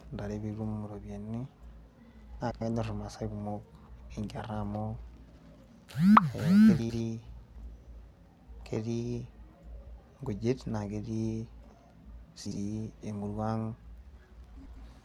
ntare nitum iropiyiani naa kenyorr irmaasai kumok nkerra amu ketii nkujit naa ketii sii enkop ang'